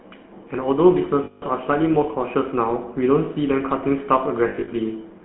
and although businesses are slightly more cautious now we don't see them cutting staff aggressively